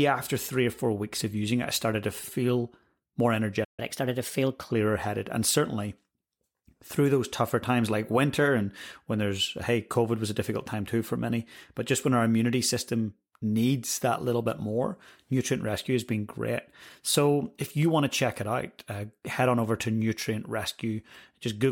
after three or four weeks of using it, I started to feel more energetic, started to feel clearer headed. And certainly through those tougher times like winter and when there's, hey, COVID was a difficult time too for many, but just when our immunity system needs that little bit more, Nutrient Rescue has been great. So if you want to check it out, uh, head on over to Nutrient Rescue. Just Google